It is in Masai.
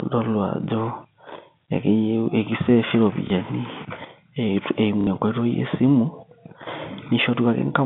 kitodolu ajo, ekiseefi ropiyaiani, eimu ake enkoitoi esimu, nishoru ake